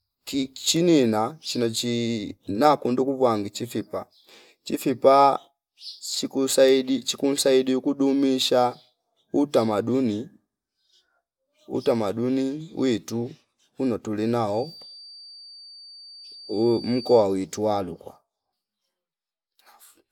ki chinina chine chi na kundu kuvwanga chi fipa, chi fipa siku saidi chiku nsaidi ikudumisha utamaduni utamaduni witu kuno tuli nao umkoa waitwa lukwa nafu